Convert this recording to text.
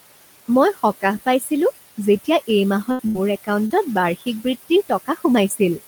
মই সকাহ পাইছিলো যেতিয়া এই মাহত মোৰ একাউণ্টত বাৰ্ষিক বৃত্তিৰ টকা সোমাইছিল।